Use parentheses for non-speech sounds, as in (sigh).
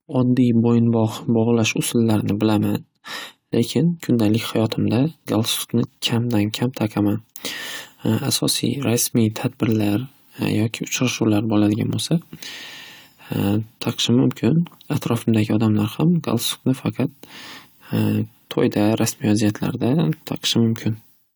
Oddiy bo'yn bog' bo'lash usullarini bilaman, lekin kundalik hayotimda galstukni kamdan kam taqaman. (noise) Asosiy rasmiy tadbirlar yoki uchrashuvlar bo'ladigan bo'lsa (noise) (hesitation) taqishim mumkin. Atrofimdagi odamlar ham galstukni faqat (hesitation) to'yda rasmiy vaziyatlarda taqishi mumkin.